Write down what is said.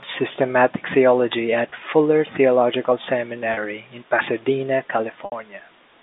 systematic theology at Fuller Theological Seminary in Pasadena, California.